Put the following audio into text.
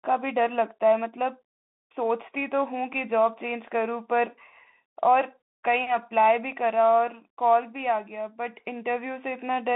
का भी डर लगता है मतलब सोचती तो हूँ कि जॉब चेंज करूँ पर और कहीं अप्लाई भी करा और कॉल भी आ गया बट इंटरव्यू से इतना डर